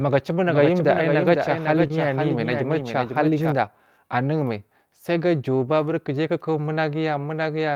maga a ciwo aburi nagu ayu dowo naja a ca haliguda anun mai nagu a ca haliguyi anuyi mai sai ga jau ba abu kuku munaguyi